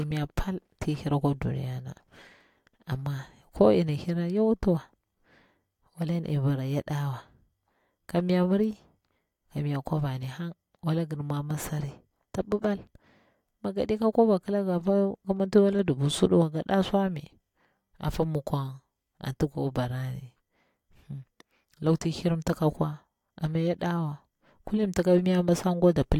mnya pal ti hira kwa duniya na, amma ko in ira yawu tuwa, wala nyin bara ya ɗawa, ka mnya miri kamnya kwabani hang, wala ngin mwa masari ta ɓibal, mi gaɗika kwaba akila ga apa wala dubu suɗu wa nga ɗa swa mai, apa mi kwang anti go barani lokti ihir mtika kwan amma ya ɗawa, kulin ptika ma miya masangwa da pila